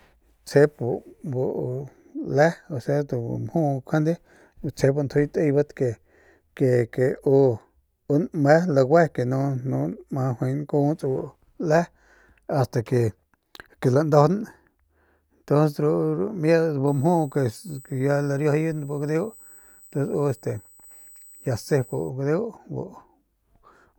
tsjep le osea bu mjuu njuande tsjep bu ntjuy tsjeban ke nu juay nkuuts bu le ast ke landajaun ntuns ru mieudat de bu mjuu ke ya lariajauye bu gadeu